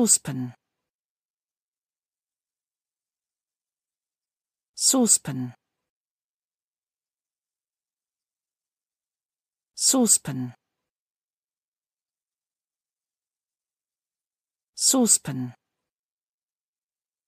Saucepan. Saucepan. Saucepan. Saucepan.